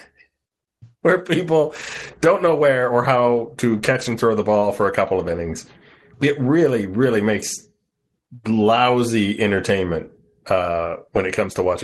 where people don't know where or how to catch and throw the ball for a couple of innings. It really, really makes lousy entertainment uh, when it comes to watching